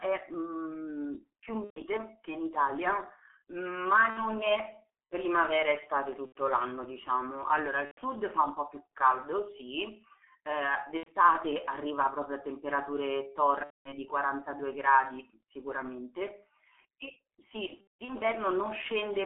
è, mhmm, più mite che in Italia, ma non è primavera, e estate tutto l'anno, diciamo. Allora, al sud fa un po' più caldo, sì, ehm, d'estate arriva proprio a temperature torride di 42 gradi sicuramente, e sì, d'inverno non scende